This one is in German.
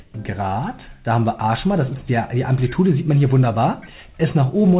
Grad. Da haben wir A schon mal, das ist der, die Amplitude, sieht man hier wunderbar. Ist nach oben